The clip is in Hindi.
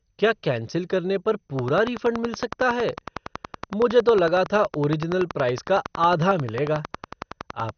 क्या कैंसिल करने पर पूरा रिफ़ंड मिल सकता है, मुझे तो लगा था ओरिजनल प्राइस का आधा मिलेगा।